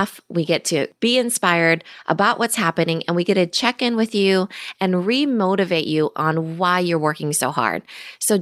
we get to be inspired about what's happening, and we get to check in with you and re motivate you on why you're working so hard. So